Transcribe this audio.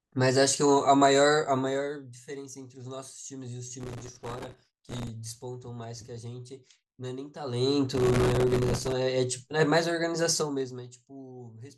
Mas acho que é o- a maior, a maior diferença entre os nossos times e os times de fora que despontam mais que a gente não é nem talento, não é organização, é, é tipo, é mais organização mesmo, é tipo